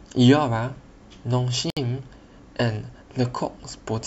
Iora Nong Shim and Le Coq Sportif